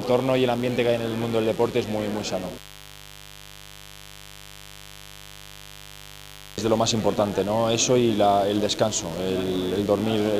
entorno y el ambiente que hay en el mundo del deporte es muy, muy sano. de lo más importante, ¿no? Eso y el descanso, el, dormir, el